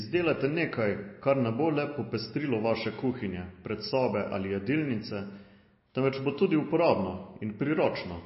Izdelajte nekaj, kar ne bo le popestrilo vaše kuhinje, predsobe ali jedilnice, temveč bo tudi uporabno in priročno.